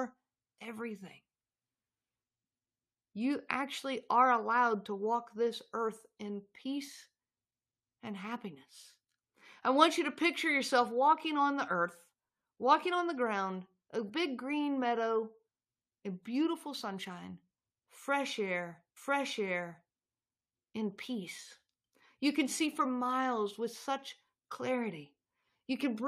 everything you actually are allowed to walk this earth in peace and happiness. I want you to picture yourself walking on the earth, walking on the ground, a big green meadow, a beautiful sunshine, fresh air, in peace. You can see for miles with such clarity. You can